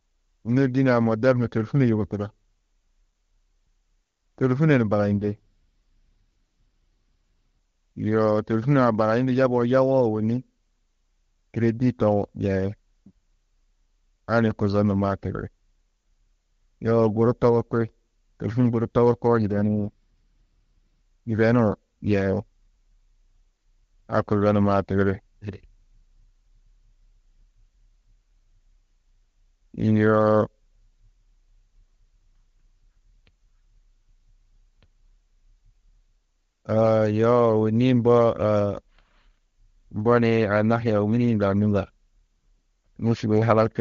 nû dîne-ã môdernu tôlhuno yugurkudo, tôlhuno ni barayindi, yoo tôlhun-ã barayundu yebuũ yewo, ôwonni kîredi toũ yeĩ, a ni kuzo numaa tigiri. Yoo guru togurki, tôlhun guru togurkoo yibeniĩ, yibenuũ yeĩ. A kuzo numaa tigiri, yoo yoo ôwonni mbo mbo nii a hahia ômuri-ĩ lau nûŋar, nû sûgoi halaktudunu